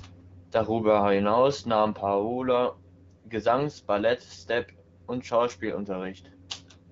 Darüber hinaus nahm Paola Gesangs-, Ballett-, Step- und Schauspielunterricht.